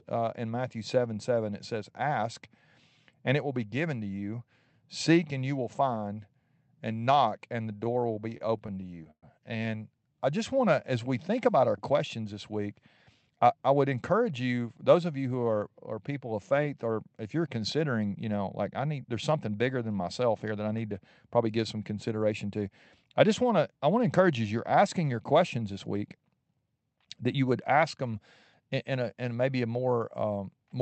uh, in Matthew seven seven. It says, "Ask, and it will be given to you." Seek and you will find, and knock and the door will be open to you. And I just want to, as we think about our questions this week, I, I, would encourage you, those of you who are, are people of faith, or if you're considering, you know, like I need, there's something bigger than myself here that I need to probably give some consideration to. I just want to, I want to encourage you, you're asking your questions this week, that you would ask them in, in a, in maybe a more, um,